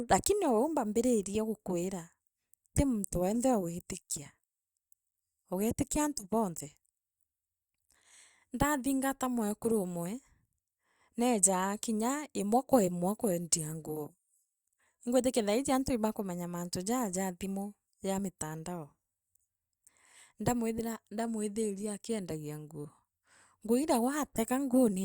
lakini ou mpanjiririe bonthe ndaathingata mwekurumwe neeja inya imwe kwemwe kwendie nguu ingwitikia thaiiji antu ibakumenya mantu jaa jathimu ja mitandao ndamwithira ndamwithira akiendagia nguu nguu iria waatega nguu